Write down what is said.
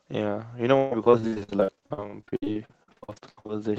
yeah you know why because this is like um pretty forced conversation